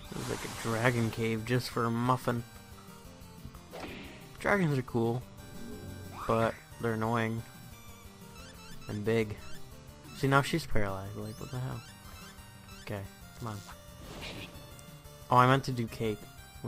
like a dragon cave just for a muffin. Dragons are cool, but they're annoying and big. See, now she's paralyzed. Like, what the hell? Okay, come on. Oh, I meant to do cake